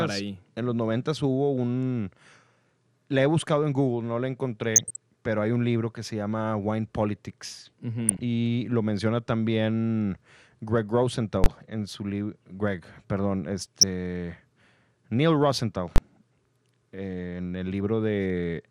en los 90 hubo un... Le he buscado en Google, no lo encontré, pero hay un libro que se llama Wine Politics y lo menciona también Greg Rosenthal en su libro... Greg, perdón, este... Neil Rosenthal eh, en el libro de